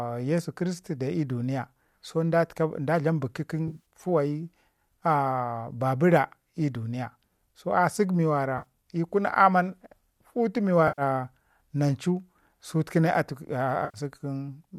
yesu kiristi deu ii duniya so, da dlam biki fuyi ba ci raa ii duniya. So asək mi a kunu aman putu mi nancu sutuku ne atu